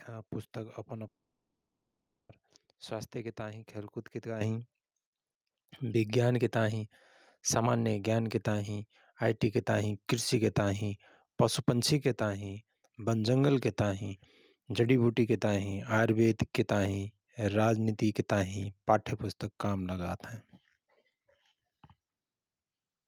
पुस्तक अपन स्वस्थ्य के ताहिं, खेलकुद के ताहिं, बिज्ञान के ताही सामान्य ग्यानके ताहिं, आइटी के ताहिं, कृषि के ताहिं, पशु पन्क्षिके ताहिं, बनजंगल्के ताहिं, जडिबुटी के ताहिं, आयुर्वेद के ताहिं, राजनितिके ताहिं पाठ्यपुस्तक काम लगात हयं।